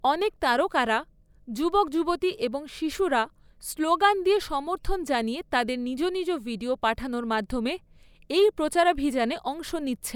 অনেক তারকারা, যুবক যুবতী এবং শিশুরা স্লোগান দিয়ে সমর্থন জানিয়ে তাদের নিজ নিজ ভিডিও পাঠানোর মাধ্যমে, এই প্রচারাভিযানে অংশ নিচ্ছেন।